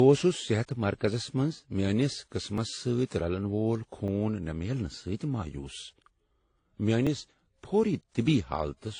اوسُس صحت مرکزس منٛز میٲنِس قٕسمَس سۭتۍ رلن وول خون نہٕ میلنہٕ سٕتۍ مایوس ۔ میٲنِس فوری طبی حالتس